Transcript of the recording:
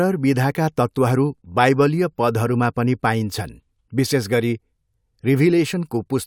विधाका तत्त्वहरू बाइबलीय पदहरूमा पनि पाइन्छन्, विशेष गरी रिभिलेसनको